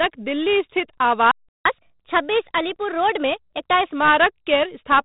हुनक दिल्ली स्थित आवास, छब्बीस अलीपुर रोडमे, एकटा स्मारक केर स्थापना